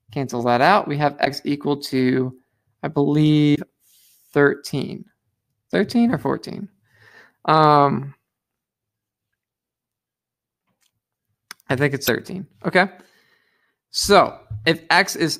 cancel that out. We have x equal to, I believe, 13. 13 or 14? Um, I think it's 13. Okay. So if x is